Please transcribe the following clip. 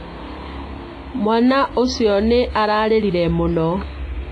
Mwaana ũcio nĩ ararĩrire mũno.